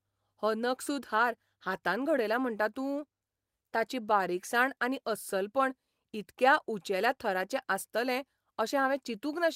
हो नकसूद हार हातान घडयला म्हंटा तूं? ताची बारीकसाण आनी अस्सलपण इतक्या उंचेल्या थराचें आसतलें अशें हांवें चिंतुंक